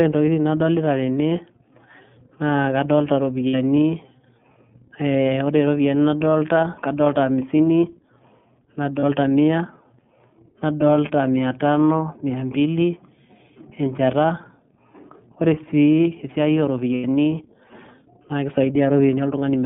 Ore ntokitin nadolita tene naa kadolta iropiani, ee ore iropiani nadolta naa kadolta hamisini, nadolta mia, nadolta mia tano , mia mbili, enjata. Oree sii esiai o ropiani naake isaidia iropiani oltung'ani